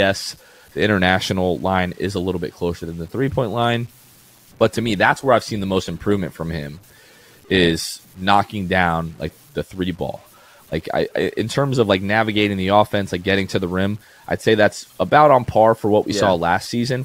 yes, the international line is a little bit closer than the three-point line, but to me, that's where I've seen the most improvement from him is knocking down like the three ball. Like I, I in terms of like navigating the offense, like getting to the rim, I'd say that's about on par for what we yeah. saw last season